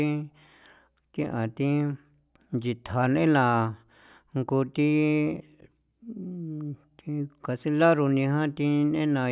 thi thian thi nchithjane laa ngu thi thi kase la rune jan thi nena